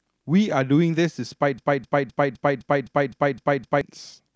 we are doing this despite against